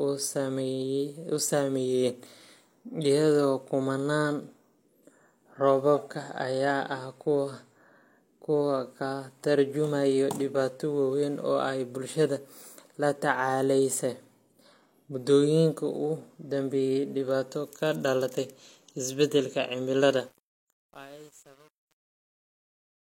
u saameeyay, iyadoo kumannaan qoysas ah ay waayeen guryahoodii, hantidoodii, iyo mararka qaar noloshoodii. Fatahaadaha ka dhashay roobabka ayaa ah kuwo ka tarjumaya dhibaato weyn oo ay bulshada la tacaaleysay muddooyinkii u dambeeyay dhibaato ka dhalata isbeddelka cimilada, oo ay sabab u tahay kuleylka